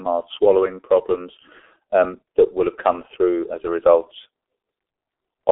mild swallowing problems um, that will have come through as a result